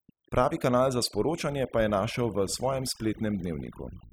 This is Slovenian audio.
Pravi kanal za sporočanje pa je našel v svojem spletnem dnevniku.